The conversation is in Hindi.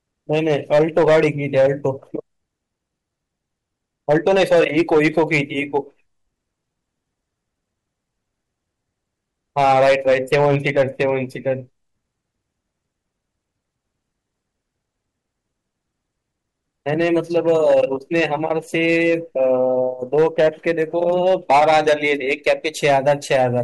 नहीं नहीं अल्टो गाड़ी की थी अल्टो अल्टो नहीं सॉरी इको इको की थी इको हाँ right right seven seater seven मैंने मतलब अ, उसने हमारे से अ, दो कैब के देखो बारह हजार लिए थे एक कैब के छह हजार छह हजार